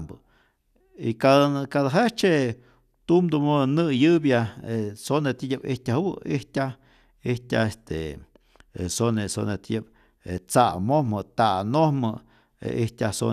y katä katä jejtzye tumtumäpä nä'yäpya e sone titya'p ijtyajuppä ijtyaj ijtya este sone sone ti'yäk je tza'mojmä, ta'nojmä, e istyaj sone